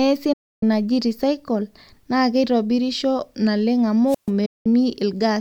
teneesi naji recycle naa keitobirisho naleng amu metumi ilgasi